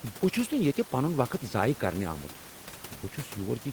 بہٕ چُھس نہٕ ییتِہ پنُن وقت ضایِہ کرنِہ آمُت ، بہٕ چُھس یور یِہ